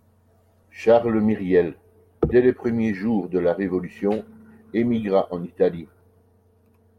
Charles Myriel, dès les premiers jours de la révolution, émigra en Italie